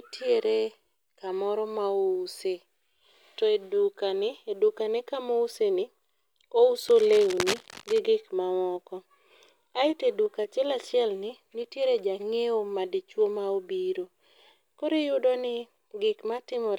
nitiere kamoro ma ouse to e dukane kamouseni ouso lewni gi gikmamoko. Aeto e duka achiel achielni nitiere jang'ieo madichuo ma obiro koro iyudo ni gikmatimore